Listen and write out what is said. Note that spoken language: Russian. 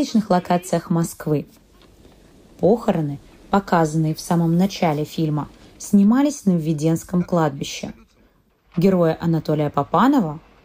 различных локациях Москвы. Похороны – показанные в самом начале фильма, снимались на Введенском кладбище. Героя Анатолия Попанова